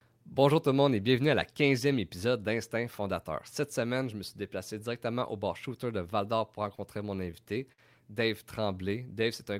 Bonjour tout le monde et bienvenue à la 15e épisode d'Instinct Fondateur. Cette semaine, je me suis déplacé directement au bar Shooter de Val d'Or pour rencontrer mon invité, Dave Tremblay. Dave, c'est un